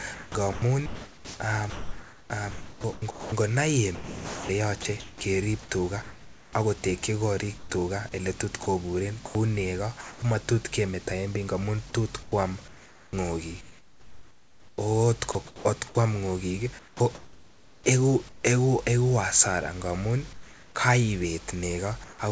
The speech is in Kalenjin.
ngamun ii ngonai emet kole yoche kerib tuga ak kotekyi korik tuga oletot koburen kou nego komatot kemeto en Bii amun tot koam ngokik angot koam ngokik koegu hasara angamun koribet nego ago